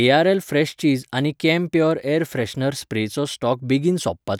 Arla fresh चीज आनी Camphure air freshener स्प्रेचो स्टॉक बेगीन सोंपपाचो